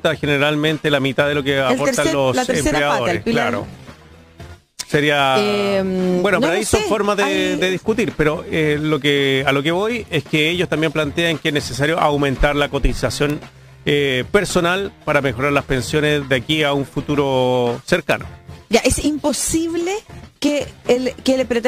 generalmente la mitad de lo que aportan los la empleadores. Pata, claro. Sería. Em, bueno, pero ahí son formas de, discutir, pero lo que a lo que voy es que ellos también plantean que es necesario aumentar la cotización eh, personal para mejorar las pensiones de aquí a un futuro cercano. Ya, es imposible que, el, que le pretendan